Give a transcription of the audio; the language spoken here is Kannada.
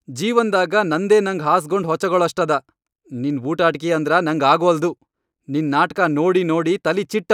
ಜೀವನ್ದಾಗ ನಂದೇ ನಂಗ್ ಹಾಸ್ಗೊಂಡ್ ಹೊಚಗೊಳಷ್ಟದ.. ನಿನ್ ಬೂಟಾಟ್ಕಿ ಅಂದ್ರ ನಂಗ್ ಆಗ್ವಲ್ದು. ನಿನ್ ನಾಟ್ಕಾ ನೋಡಿ ನೋಡಿ ತಲಿ ಚಿಟ್